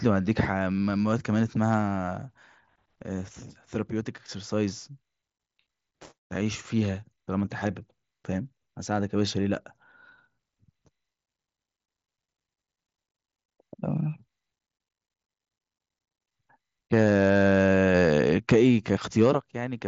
لي وهديك ح- م- مواد كمان اسمها ثيرابيوتيك اكسرسايز تعيش فيها طالما انت حابب فاهم هساعدك يا باشا ليه لا ك كايه كاختيارك يعني